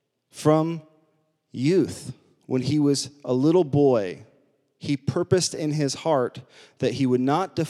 From youth, when he was a little boy, he purposed in his heart that he would not